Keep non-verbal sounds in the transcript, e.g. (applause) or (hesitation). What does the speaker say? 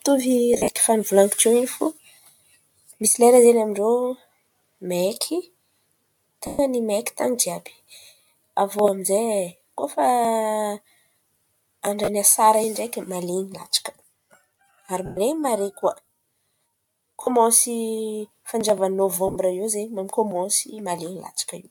araiky fa nivolan̈iko tio in̈y fo. Misy lera zen̈y amin-drô iô maiky, ten̈a ny maiky tan̈y jiàby. Avô aminjay koa fa (hesitation) andran’asara in̈y ndraiky malen̈y latsaka, ary malen̈y mare koa. Kômansy fanjavan’ny nôvambra iô zen̈y mikômansy malen̈y latsaka io,